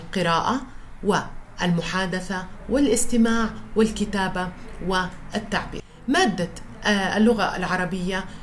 القراءه والمحادثه والاستماع والكتابه والتعبير ماده آه، اللغه العربيه